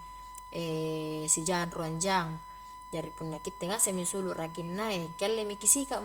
sijang ruang jang, jari punna kitte ngasemi injo ansulu rakingna kiallemi ki sika'